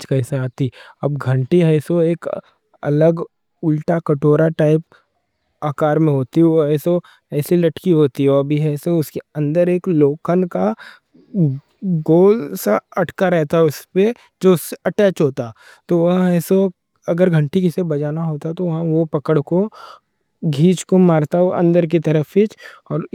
کیسے آتی؟ اب گھنٹی ایک الگ الٹا کٹورا ٹائپ آکار میں ہوتی۔ وہ ایسے لٹکی ہوتی، وہ بھی ایسے۔ اس کے اندر ایک لوکن کا گول سا اٹکا رہتا، اس پہ جو اس سے اٹیچ ہوتا۔ تو وہ ایسے، اگر گھنٹی کیسے بجانا ہوتا تو وہاں وہ پکڑ کوں، گھیچ کوں مارتا، وہ اندر کی طرف پہنچ۔ اور